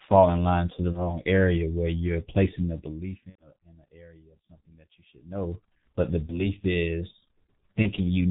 fall in line to the wrong area where you're placing a belief a in an area of something that you should know, but the belief is thinking you